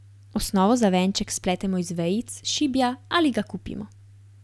Osnovo za venček spletemo iz vejic, šibja ali ga kupimo.